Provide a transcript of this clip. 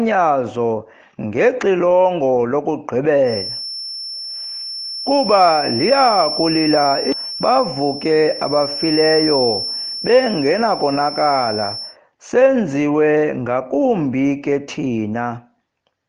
ngephanyazo, ngexilongo lokugqibela. kuba liyakulila bavuke abafileyo bengena konakala senziwe ngakumbi ke thina